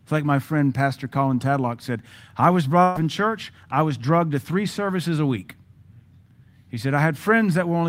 It's like my friend Pastor Colin Tadlock said I was brought up in church, I was drugged to three services a week. He said, I had friends that were only